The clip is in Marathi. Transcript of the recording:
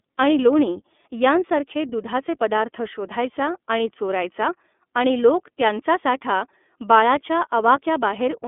आणि लोणी यांसारखे दुधाचे पदार्थ शोधायचा आणि चोरायचा आणि लोक त्यांचा साठा बाळाच्या आवाक्याबाहेर